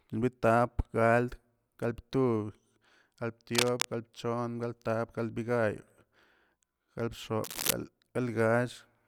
lbitap, gald, galbtub, galbdiop, galbchon, galbtap, galbigayꞌ, galbxop, gal- galbgach,